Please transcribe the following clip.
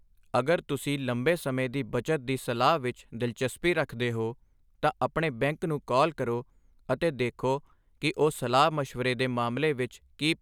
ਅਗਰ ਤੁਸੀਂ ਲੰਬੇ ਸਮੇਂ ਦੀ ਬੱਚਤ ਦੀ ਸਲਾਹ ਵਿੱਚ ਦਿਲਚਸਪੀ ਰੱਖਦੇ ਹੋ, ਤਾਂ ਆਪਣੇ ਬੈਂਕ ਨੂੰ ਕਾਲ ਕਰੋ ਅਤੇ ਦੇਖੋ ਕਿ ਉਹ ਸਲਾਹ ਮਸ਼ਵਰੇ ਦੇ ਮਾਮਲੇ ਵਿੱਚ ਕੀ